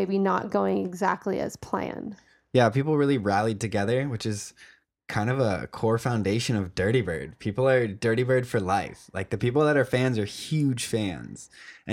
maybe not going exactly as planned. Yeah, people really rallied together, which is kind of a core foundation of Dirty Bird. People are Dirty Bird for life. Like the people that are fans are huge fans.